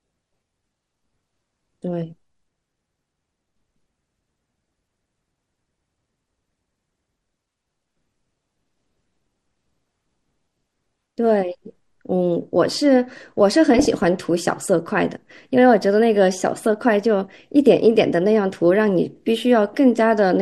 对。对，嗯，我是我是很喜欢涂小色块的，因为我觉得那个小色块就一点一点的那样涂，让你必须要更加的那